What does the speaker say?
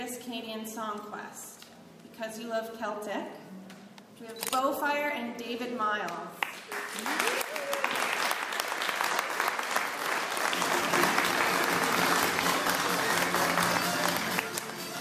Canadian Song Quest. Because you love Celtic, we have Bowfire and David Miles.